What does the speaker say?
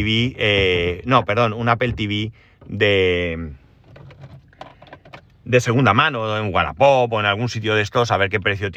TV, eh, no, perdón, un Apple TV de, de segunda mano en Wallapop o en algún sitio de estos a ver qué precio